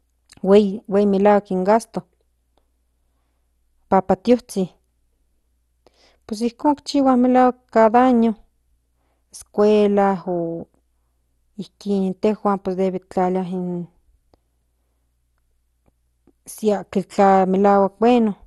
huei melahuak in gasto papatozhin pues ijkon chihua melahuak melahuak cada año escuela ijkin intejuan pues debe tlalilia ni si intla melahuak bueno